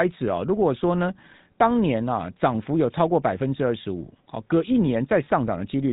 指啊，如果说呢。当年呢，涨幅有超过百分之二十五。好，隔一年再上涨的几率